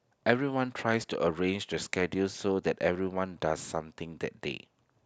everyone tries to arrange to schedules so that everyone does something that day